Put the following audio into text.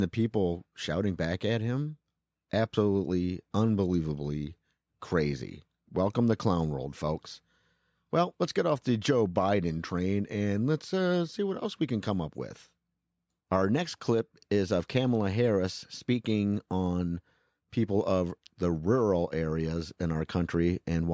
the people shouting back at him? Absolutely, unbelievably crazy. Welcome to clown world, folks. Well, let's get off the Joe Biden train and let's uh, see what else we can come up with. Our next clip is of Kamala Harris speaking on people of the rural areas in our country and